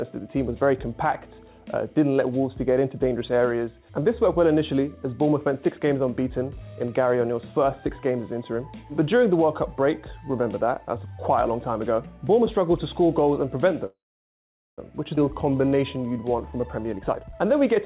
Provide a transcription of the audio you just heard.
that the team was very compact, uh, didn't let Wolves to get into dangerous areas. And this worked well initially, as Bournemouth went six games unbeaten in Gary O'Neil's first six games as interim. But during the World Cup break, remember that, that's quite a long time ago, Bournemouth struggled to score goals and prevent them, which is ideal combination you'd want from a Premier League side. And then we get